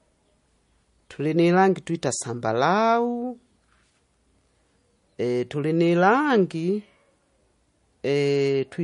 tulinirangi twita sambalau, tulinirangi!